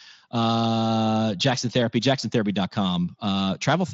uh Jackson Therapy, jacksontherapy.com. Uh travel